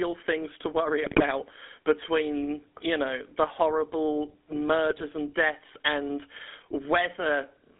things to worry about between, you know, the horrible murders and deaths and weather